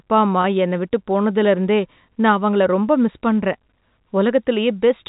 அப்பா அம்மா என்னை விட்டு போனதுல இருந்தே நான் அவங்கள ரொம்ப மிஸ் பண்றேன். உலகத்துலேயே பெஸ்ட்